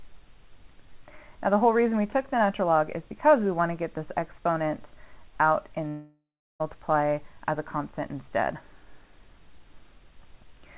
Now the whole reason we took the natural log is because we want to get this exponent out in multiply as a constant instead.